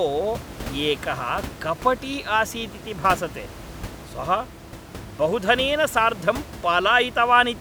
एकः कपटी आसीदिति भासते, सः बहुधनेन सार्धं पलायितवानिति।